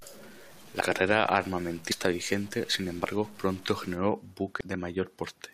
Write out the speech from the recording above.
La carrera armamentista vigente, sin embargo, pronto generó buques de mayor porte.